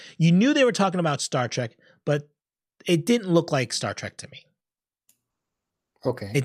You knew they were talking about Star Trek, but it didn't look like Star Trek to me. Okay. It